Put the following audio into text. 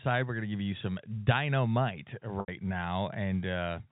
side. We're gonna give you some dynamite right now and uh,